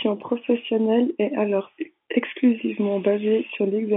professionnelle est alors exclusivement basée sur